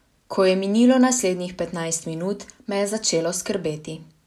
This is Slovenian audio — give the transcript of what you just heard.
Ko je minilo naslednjih petnajst minut, me je začelo skrbeti.